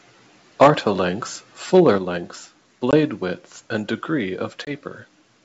Artilength, fuller length, blade width and degree of taper.